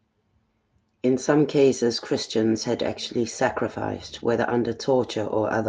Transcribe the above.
In some cases Christians had actually sacrificed, whether under torture or